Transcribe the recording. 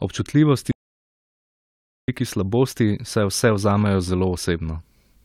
Občutljivost veliki slabosti, saj vse vzamejo zelo osebno.